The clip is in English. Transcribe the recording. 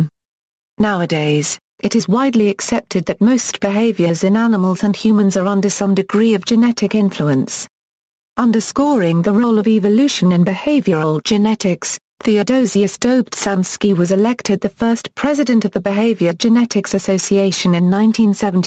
Nowadays, it is widely accepted that most behaviors in animals and humans are under some degree of genetic influence. Underscoring the role of evolution in behavioral genetics, Theodosius Dobzhansky was elected the first president of the Behavior Genetics Association in 1972.